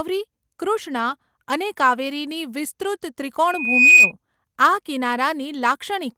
કૃષ્ણા અને કાવેરીની વિસ્તૃત ત્રિકોણભૂમિઓ આ કિનારાની લાક્ષણિકતા